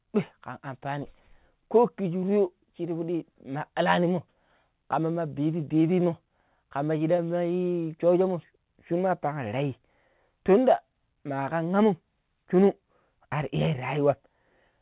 ɗoi ƙan anfani ko kiji reo yipili madilaanima kan ma bii-bii mo kamma shiɗanma i shoojo̱ mo shunu ma pan rai tunda makam anum chunu har iya rayuwan